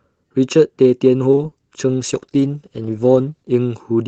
Richard Tay Tian Hoe Chng Seok Tin and Yvonne Ng